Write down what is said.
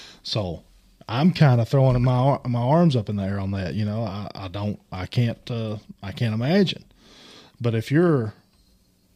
So I'm kind of throwing my my arms up in the air on that. You know, I, I don't I can't uh, I can't imagine. But if you're